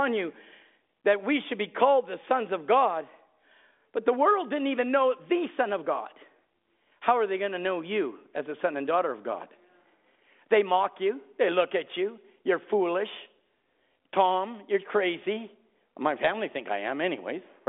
you, that we should be called the sons of God. But the world didn't even know the Son of God. How are they going to know you as the son and daughter of God? They mock you, they look at you, you're foolish. Tom, you're crazy. My family think I am, anyways,